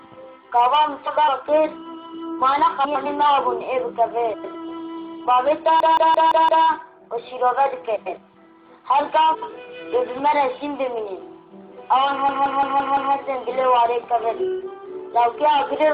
كوام تابا كير ما نقم ينابن إبكا بير babeta o aşirevettir. Halka gözümlere şimdi minin. Avan hasen bile varek kabir. Lavke agire